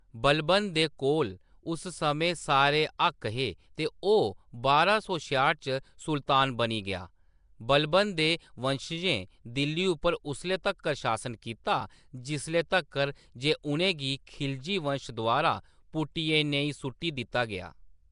बलबन दे कोल उस समें सारे हक्क हे ते ओह्‌‌ बारां सौ छेआह्ट च सुल्तान बनी गेआ। बलबन दे वंशजें दिल्ली पर उसले तक्कर शासन कीता जिसले तक्कर जे उʼनें गी खिलजी वंश द्वारा पुट्टियै नेईं सु'ट्टी दित्ता गेआ।